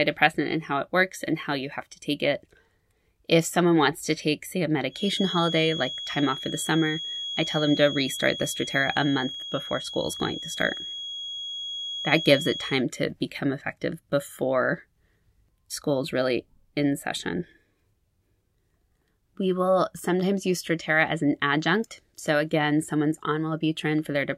antidepressant in how it works and how you have to take it. If someone wants to take, say, a medication holiday, like time off for the summer, I tell them to restart the Strattera a month before school is going to start. That gives it time to become effective before schools really in session. We will sometimes use Strattera as an adjunct. So, again, someone's on Wellbutrin for their